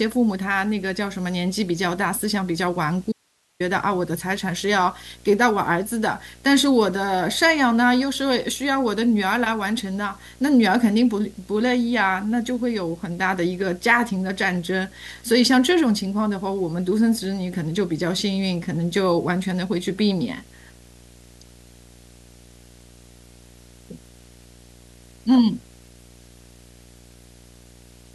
些父母他那个叫什么年纪比较大，思想比较顽固，觉得啊，我的财产是要给到我儿子的，但是我的赡养呢，又是为需要我的女儿来完成的，那女儿肯定不不乐意啊，那就会有很大的一个家庭的战争。所以像这种情况的话，我们独生子女可能就比较幸运，可能就完全的会去避免。嗯，